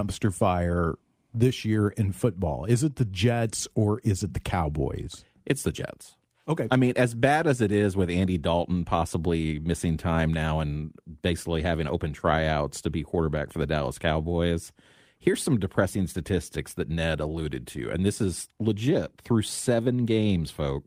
dumpster fire this year in football? Is it the Jets or is it the Cowboys? It's the Jets. Okay. I mean, as bad as it is with Andy Dalton possibly missing time now and basically having open tryouts to be quarterback for the Dallas Cowboys, Here's some depressing statistics that Ned alluded to, and this is legit through seven games, folks.